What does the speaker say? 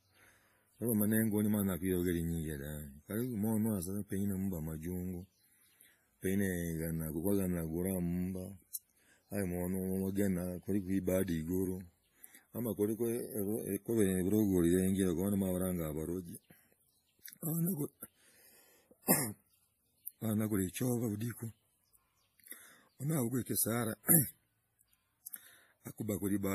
naramanya engo khumonya khuba nende lioka linyinji dabe monyola tza aembe gala amajungu renyine ganyala buba ganato guba amumba yale noekioda bamala baranya abaroji raanagula choba butika